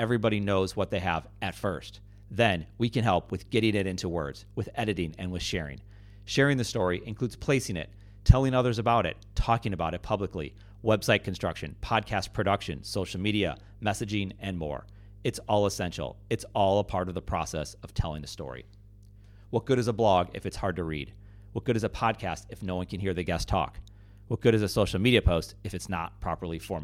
everybody knows what they have at first. Then we can help with getting it into words, with editing, and with sharing. Sharing the story includes placing it, telling others about it, talking about it publicly, website construction, podcast production, social media, messaging, and more. It's all essential. It's all a part of the process of telling a story. What good is a blog if it's hard to read? What good is a podcast if no one can hear the guest talk? What good is a social media post if it's not properly